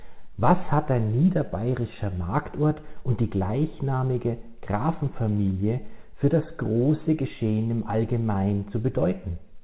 Was hat ein niederbayerischer Marktort und die gleichnamige Grafenfamilie für das große Geschehen im Allgemeinen zu bedeuten?